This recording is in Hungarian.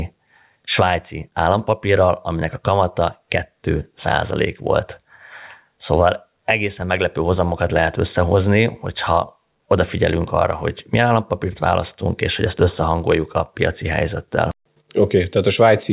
svájci állampapírral, aminek a kamata 2 százalék volt. Szóval egészen meglepő hozamokat lehet összehozni, hogyha odafigyelünk arra, hogy mi állampapírt választunk, és hogy ezt összehangoljuk a piaci helyzettel. Oké, okay, tehát a svájci